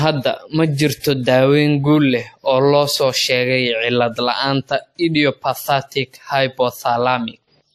hadda, ma jirto daaweyn guul leh oo loo soo sheegay cillad la'aanta idiopathic hypothalamic.